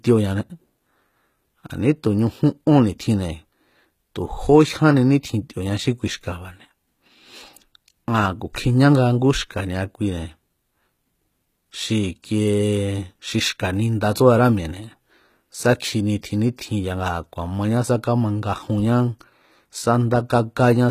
tíóñané a̱ ni̱ítu̱ ñujún ón ni̱tjinne̱ tu̱ jó jyán ni nítjin ti̱o̱ñan xí kui xka̱ba̱ne̱ aa̱n ku̱ kjiñánga ngú xka̱ ni̱a kuine̱ xi i̱kiee xi xka̱ ninda tsúara mi̱e̱ne̱ sá kjini tjin nítjin ya̱a ngaa̱ ku̱a̱mañá sá kámangajunñá sá ndá kákáñá